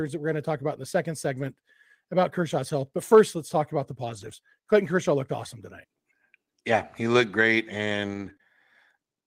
that we're going to talk about in the second segment about Kershaw's health. But first, let's talk about the positives. Clayton Kershaw looked awesome tonight. Yeah, he looked great. And